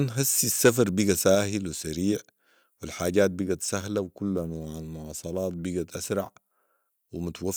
هسي السفر بقي ساهل وسريع والحاجات بقت سهله كل انواع المواصلات بقت اسرع ومتوفره